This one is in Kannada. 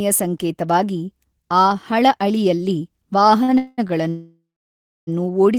ಸಂಕೇತವಾಗಿ ಆ ಹಳಅಳಿಯಲ್ಲಿ ವಾಹನಗಳನ್ನು